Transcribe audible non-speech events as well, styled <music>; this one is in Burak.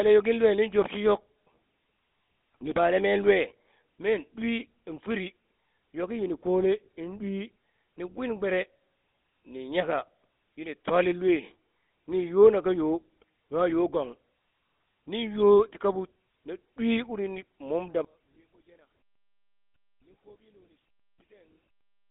le yokin lue nin job shi yok ni bale meen lue meen ɗui nfuri yoki yi kole in ɗui ni win gbere ni nyaka yini twalen <noise> lue ni yona ka yo nwa yo gong nin yoo ti kaɓut na ɗui uri ni mon daba nui ɓo jena nin kobi ninu ni pi <noise> ten